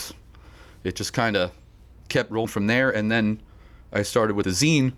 it just kind of kept rolling from there and then I started with the zine